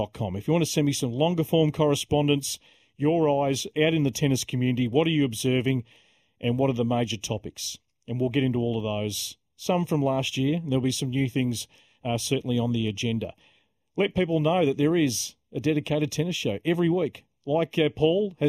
If you want to send me some longer form correspondence, your eyes out in the tennis community, what are you observing and what are the major topics? And we'll get into all of those. Some from last year, and there'll be some new things uh, certainly on the agenda. Let people know that there is a dedicated tennis show every week, like uh, Paul has